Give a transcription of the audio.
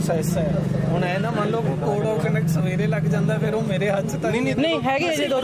process ਹੈ ਹੁਣ ਇਹ ਨਾ ਮੰਨ ਲਓ ਕੋਡ ਆਫ ਕੰਡਕਟ ਸਵੇਰੇ ਲੱਗ ਜਾਂਦਾ ਫਿਰ ਉਹ ਮੇਰੇ ਹੱਥ ਤੱਕ ਤਾਂ ਨਹੀਂ ਨਹੀਂ ਹੈਗੇ ਜੀ ਦੋ